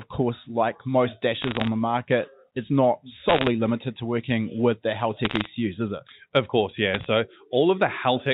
of course, like most dashes on the market, it's not solely limited to working with the Haltech ECUs, is it? Of course, yeah. So all of the Haltech